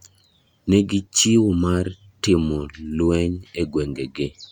Ne gichiwo mar timo lwe e gwenge gi.